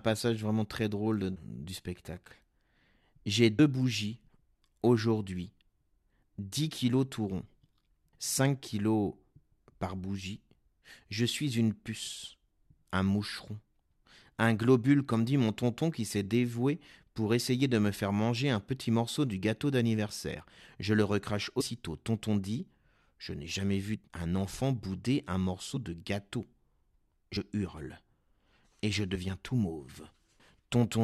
passage vraiment très drôle du spectacle. J'ai deux bougies aujourd'hui, 10 kilos tout rond, 5 kilos par bougie, je suis une puce, un moucheron, un globule, comme dit mon tonton qui s'est dévoué pour essayer de me faire manger un petit morceau du gâteau d'anniversaire. Je le recrache aussitôt. Tonton dit Je n'ai jamais vu un enfant bouder un morceau de gâteau. Je hurle et je deviens tout mauve. Tonton